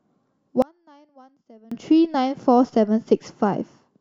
one nine one seven three nine four seven six five